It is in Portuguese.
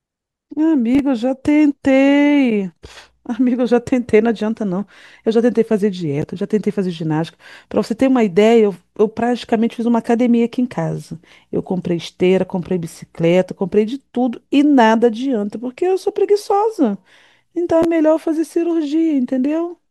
Amigo, eu já tentei. Amigo, eu já tentei, não adianta não. Eu já tentei fazer dieta, eu já tentei fazer ginástica. Para você ter uma ideia, eu, eu praticamente fiz uma academia aqui em casa. Eu comprei esteira, comprei bicicleta, comprei de tudo e nada adianta, porque eu sou preguiçosa. Então é melhor eu fazer cirurgia, entendeu?